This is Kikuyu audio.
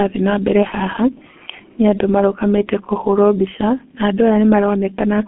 ũrathi nambere haha, nĩ andũ marũgamĩte kũhũrwo mbica, na andũ aya nĩmaronekena